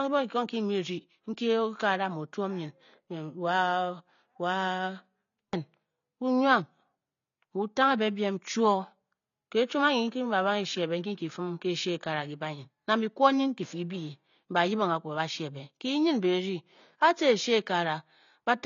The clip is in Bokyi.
kibonghe nki ko nki bi mu birdying nki okagara mu o tuom nyin wa bu nwang bu bu tanghe biem chwoo, ke chiom anki nki be a banghe e shee be nki nki ki fum ke eshie ekagara ne ki ba nyin, nang a kwon nyin ki fii kibyi ba yibing akwu ba banghe shie be, ki ki nyin be e rdyi. a tce eshie ekagara ba